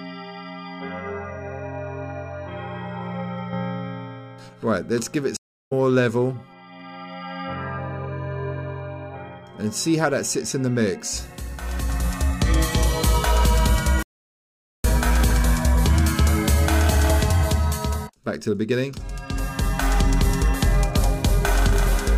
Right, let's give it more level. And see how that sits in the mix. Back to the beginning.